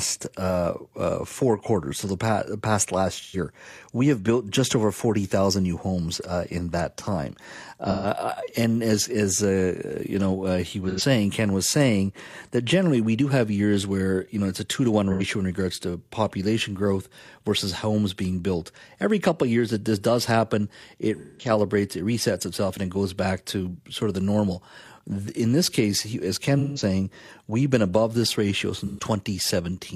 uh, uh, four quarters, so the past, past, last year. We have built just over 40,000 new homes uh, in that time. Uh, and as, as uh, you know, uh, he was saying, Ken was saying, that generally we do have years where, you know, it's a two to one ratio in regards to population growth versus homes being built. Every couple of years that this does happen, it recalibrates, it resets itself, and it goes back to sort of the normal in this case, as Ken saying, we've been above this ratio since 2017